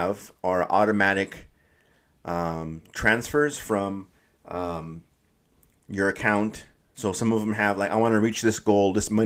have are automatic um, transfers from um, your account. So some of them have like I want to reach this goal, this money